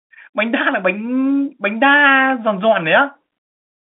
bánh đa là bánh bánh đa giòn giòn đấy á.